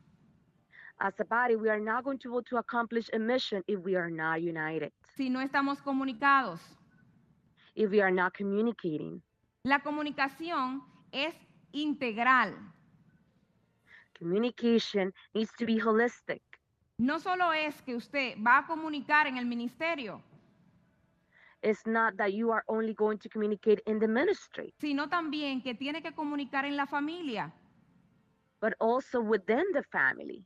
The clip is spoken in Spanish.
As a body, we are not going to be able to accomplish a mission if we are not united. Si no estamos comunicados. If we are not communicating. La comunicación es integral. Communication needs to be holistic. No solo es que usted va a comunicar en el ministerio. It's not that you are only going to communicate in the ministry. Sino también que tiene que comunicar en la familia. But also within the family.